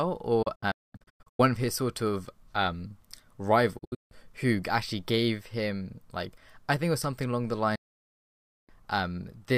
or um, one of his sort of um, rivals who actually gave him like I think it was something along the lines um,